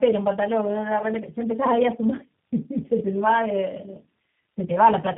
un pantalón, una remera, ya empezás ahí a sumar y se te va de- se te va la plata.